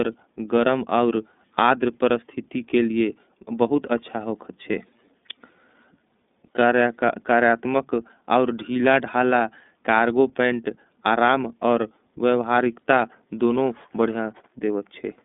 गरम। और आद्र परस्थिती के लिए बहुत अच्छा होगछे कर्यात्मक और। धीला धाला कार्गो पेंट आराम और वेवहारिकता दोनों बढ़िया देवत छे।